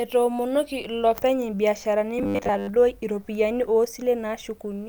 Etoomonoki iloopeny' imbiasharani mitadoi iropiyiani oosilen naashukuni